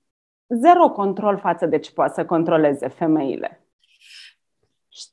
zero control față de ce poate să controleze femeile. Știi?